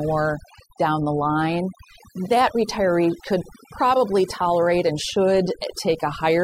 more down the line, that retiree could probably tolerate and should take a higher